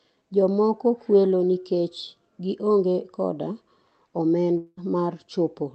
Jomoko kuelo nikech gi onge koda omenda mar chopo